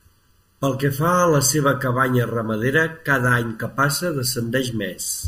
Pel que fa a la seva cabanya ramadera cada any que passa descendeix més.